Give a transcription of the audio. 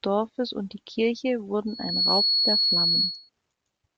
Dorfes und die Kirche wurden ein Raub der Flammen.